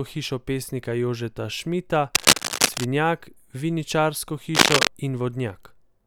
hišo pesnika Jožeta Šmita, svinjak, Viničarsko hišo in vodnjak.